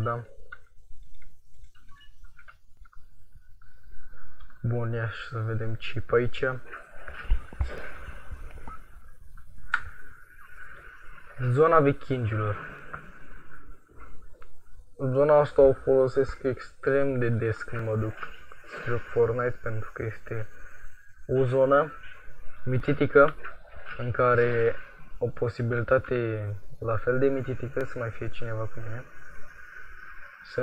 da? Bun, ia să vedem ce pe aici. Zona vechingilor. Zona asta o folosesc extrem de des când mă duc spre Fortnite pentru că este o zonă mititică în care o posibilitate la fel de mititică să mai fie cineva cu mine. Sunt